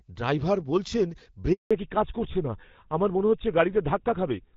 Driver বলছেন brake নাকি কাজ করছে না! আমার মনে হচ্ছে গাড়িটা ধাক্কা খাবে।